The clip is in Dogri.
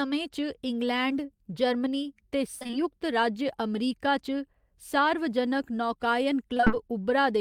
समें च इंग्लैंड, जर्मनी ते संयुक्त राज्य अमरीका च सार्वजनक नौकायन क्लब उब्भरा